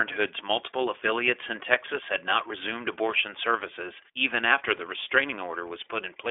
Parenthood's multiple affiliates in Texas had not resumed abortion services even after the restraining order was put in